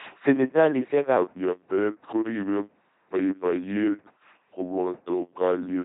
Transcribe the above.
Sibitaliisiekab yabtaet koriiibe baybayeet kobooto kaalyeetab